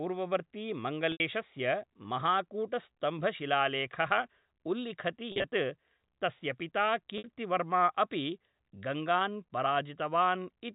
पूर्ववर्ती मङ्गलेशस्य महाकूटस्तम्भशिलालेखः उल्लिखति यत् तस्य पिता कीर्तिवर्मा अपि गङ्गान् पराजितवान् इति।